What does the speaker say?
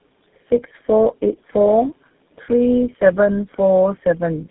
six four eight four three seven four seven